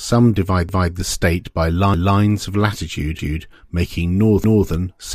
Some divide the state by lines of latitude making northern,